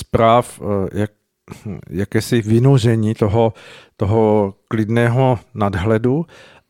zpráv, eh, jak, jakési vynoření toho, toho klidného nadhledu